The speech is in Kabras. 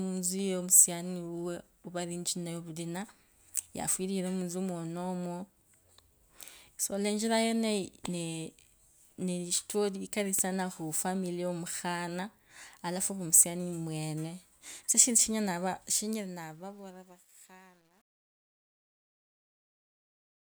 𝗅𝗂𝗄𝖺𝗅𝗂